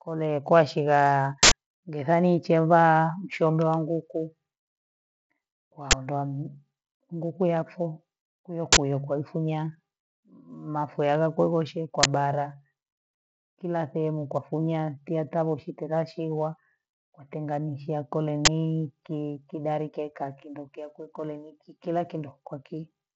kole kwashikaa ndithani ichemvaa mshombe wa nguku, waondoa nguku yako, kwiokwio kwaifunya, mafua yakogoshe kwa bara kila sehemu kwafunya, pia ata boshite ghashiwa, watenganisha kole nii ki- kidali kyeka kimbukia ku kole ni kila kindo kwaki